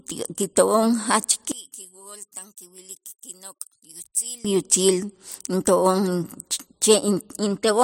kiti kito'on jan ki'ki' wool tan kiwilik kinok' yutzil yutzil into'on che' into'on